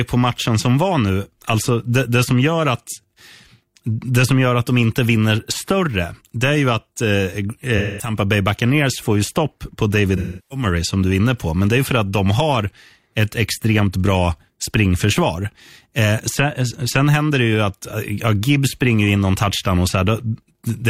på matchen som var nu, alltså det, det som gör att det som gör att de inte vinner större, det är ju att eh, Tampa Bay Buccaneers får ju stopp på David Montgomery, som du är inne på. Men det är ju för att de har ett extremt bra springförsvar. Eh, sen, sen, händer det ju att ja, Gibbs springer in någon touchdown och så här, då, det